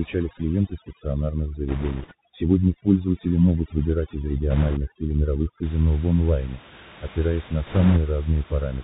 получали клиенты стационарных заведений. Сегодня пользователи могут выбирать из региональных или мировых казино в онлайне, опираясь на самые разные параметры.